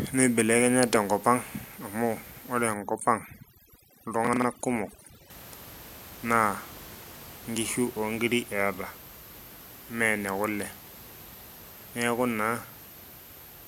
neibelekenya tenkop ang amu ore enkop ang iltunganak kumkok naa nkishu po nkiri eeeta mme ne kule,